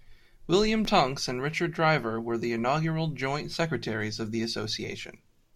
William Tunks and Richard Driver were the inaugural joint secretaries of the association.